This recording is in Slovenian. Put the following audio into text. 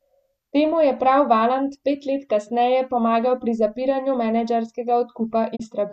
Temu je prav Valant pet let kasneje pomagal pri zapiranju menedžerskega odkupa